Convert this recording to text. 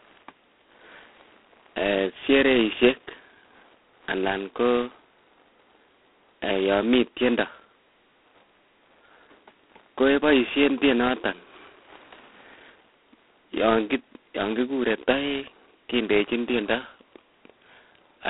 shereisiek alan ko yomi tiendo keboisien tienoton yon kigure toek kindechin tiendo